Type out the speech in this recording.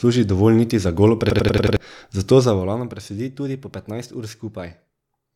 zasluži dovolj niti za golo zato za volanom presedi tudi po petnajst ur skupaj.